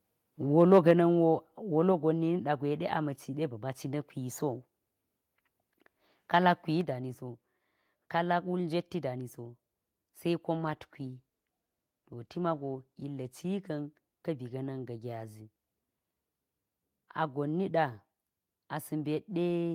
wolo ga̱ na̱a̱n wo, wolo gon ni ni ɗa gwe ɗe a ma̱ ci gwe ɗe a ba̱ maci na̱ kwi so wu, kalak kwi dani so, ka lak wul njweti dani so, se ko matkwi, to ti mago ilga̱ ci ka̱n ka̱ bi ga̱na̱n ga̱ gyazi, a gon nida a saa̱ nbet ɗe.